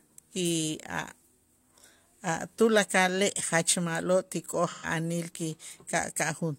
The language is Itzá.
y a' a' tulakal le' jach ma'lo' ti k'oja'anil ki ka' ka' juntuul